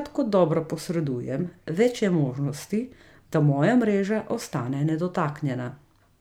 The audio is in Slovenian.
kot dobro posredujem, več je možnosti, da moja mreža ostane nedotaknjena.